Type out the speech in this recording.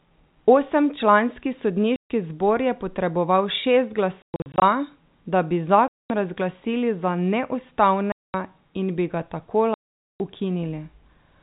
Osemčlanski sodniški zbor je potreboval šest glasov za, da bi zakon razglasili za neustavnega in bi ga tako ukinili.